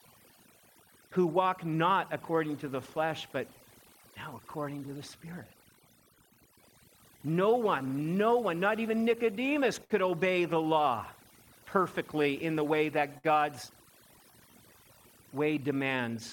who walk not according to the flesh, but now according to the Spirit. No one, no one, not even Nicodemus could obey the law perfectly in the way that God's way demands.